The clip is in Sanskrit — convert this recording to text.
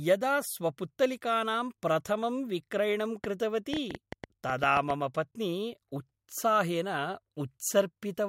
यदा स्वपुत्तलिकानां प्रथमं विक्रयणं कृतवती तदा मम पत्नी उत्साहेन उत्सर्पितवती।